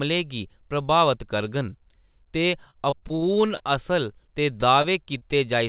गी प्रभावत करङन ते अपूर्ण असर दे दाह्‌‌‌वे कीते जाई